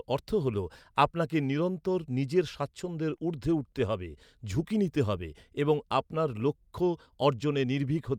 অর্থ হল আপনাকে নিরন্তর নিজের স্বাচ্ছন্দ্যের ঊর্ধ্বে উঠতে হবে, ঝুঁকি নিতে হবে এবং আপনার লক্ষ্য অর্জনে নির্ভীক হতে